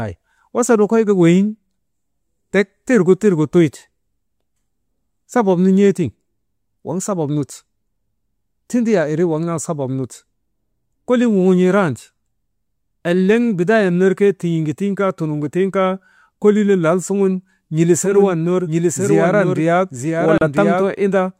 kay wasa lokoyka weyiŋ tek tirgu tuyte sabab nu n̰ee tiŋ waŋ sabab nu ti tindiiyaa irii waŋ naa sabab nu ti kolii wuŋun̰ii randi eleŋ bidaayin ner ke tin̰iŋgutuu kaa tunuŋgutuu kaa koliinu lal suŋun n̰ilisir waŋ ner ziyaarak ndriya wala taŋ too inda